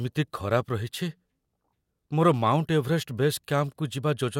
ଯେମିତି ଖରାପ ରହିଛି, ମୋର ମାଉଣ୍ଟ ଏଭରେଷ୍ଟ ବେସ୍ କ୍ୟାମ୍ପକୁ ଯିବା